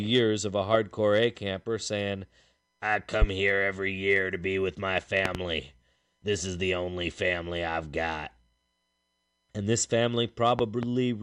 years of a hardcore A camper saying, I come here every year to be with my family. This is the only family I've got. And this family probably